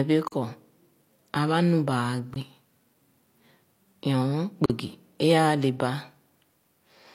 bēē ko abā nu baa gbi nyor kpugi é āā le ba’ā